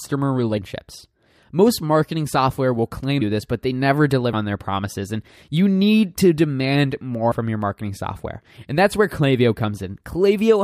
customer relationships. Most marketing software will claim do this, but they never deliver on their promises. And you need to demand more from your marketing software. And that's where Klaviyo comes in. Klaviyo